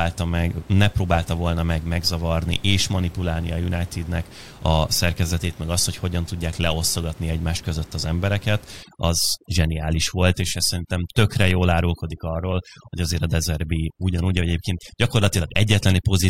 meg, ne próbálta volna meg megzavarni és manipulálni a Unitednek a szerkezetét, meg azt, hogy hogyan tudják leosszogatni egymás között az embereket, az zseniális volt, és ez szerintem tökre jól árulkodik arról, hogy azért a Dezerbi ugyanúgy, hogy egyébként gyakorlatilag egyetlen